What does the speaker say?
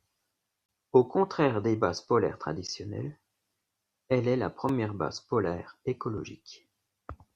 Au contraire des bases polaires traditionnelles, elle est la première base polaire écologique.